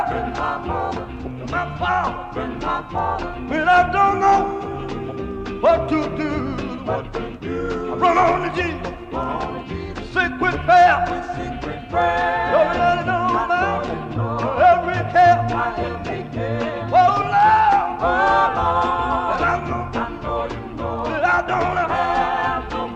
Been my mother. my father. Been my father. Well, I don't know what to do. What to do. I run on the G. Run on the G. Secret prayer. Secret prayer. I don't have no